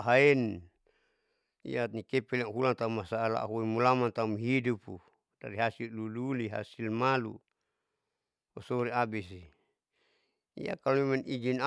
ahaein yanikepinnan uhulantau masaalah ahuoi mulamantam hiduppu dari hasil uliuli hasil malu usole abissi iya kalo memang izin